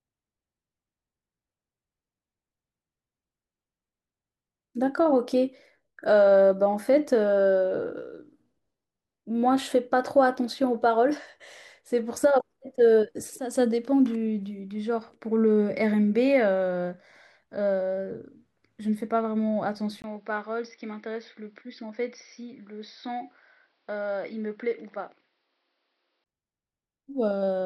D'accord, ok. Euh, bah, en fait, euh, moi je fais pas trop attention aux paroles. C'est pour ça, en fait, euh, ça, ça dépend du, du- du genre. Pour le R&B, Euh, je ne fais pas vraiment attention aux paroles. Ce qui m'intéresse le plus, c'est en fait, si le son, euh, il me plaît ou pas.